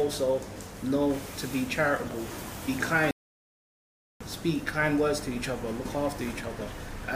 also know to be charitable, be kind, speak kind words to each other, look after each other.